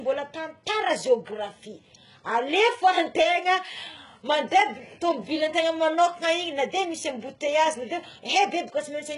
mbola tantara geografy ale fô ategna mandeha tomobilategna manokana igny na de misy ambotaiazy eo boka tsy maintsy